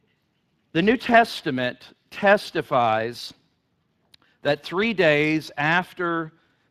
the New Testament testifies that three days after